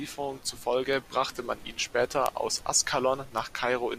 Überlieferung zufolge brachte man ihn später aus Askalon nach Kairo in